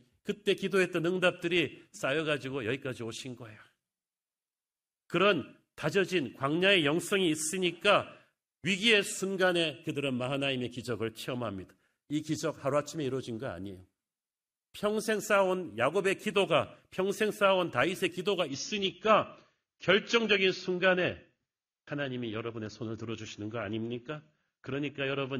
그때 기도했던 응답들이 쌓여가지고 여기까지 오신 거예요. 그런 다져진 광야의 영성이 있으니까 위기의 순간에 그들은 마하나임의 기적을 체험합니다. 이 기적 하루아침에 이루어진 거 아니에요. 평생 쌓아온 야곱의 기도가 평생 쌓아온 다윗의 기도가 있으니까 결정적인 순간에 하나님이 여러분의 손을 들어주시는 거 아닙니까? 그러니까 여러분